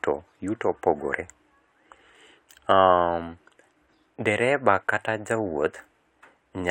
yuto opogore, oh dereba kata jawuoth